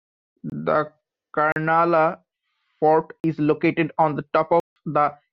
The Karnala fort is located on the top of the